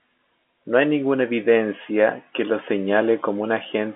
No hay ninguna evidencia que lo señale como un agente